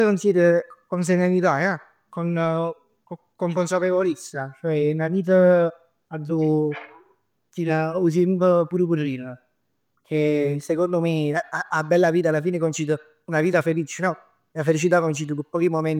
pensieri, cu serenità ja. Con, con consapevolezza, ceh 'na vit, addò tien 'o tiemp pur p' rirere. Che secondo me 'a 'a 'a bella vita alla fine coincide una vita felice no? La felicità coincide cu pochi moment